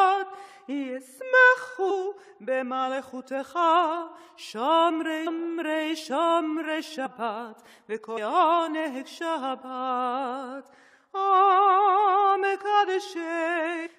یسم خوب به مال خود خا شامر شابات به کاریان آم کارشی